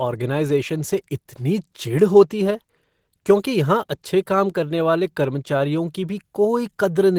organisation से इतनी चिढ़ होती है, क्योंकि यहां अच्छे काम करने वाले कर्मचारियों की भी कोई कद्र